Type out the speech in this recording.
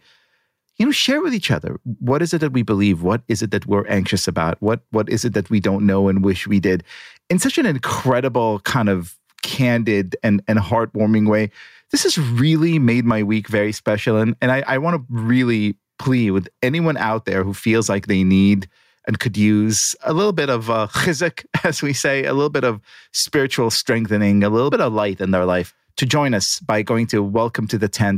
you know share with each other what is it that we believe what is it that we're anxious about what what is it that we don't know and wish we did in such an incredible kind of candid and and heartwarming way this has really made my week very special and and I, I want to really plea with anyone out there who feels like they need and could use a little bit of uh, chizuk, as we say, a little bit of spiritual strengthening, a little bit of light in their life, to join us by going to welcometothetent.com